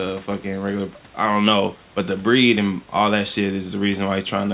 a fucking regular I don't know, but the breed and all that shit is the reason why he's trying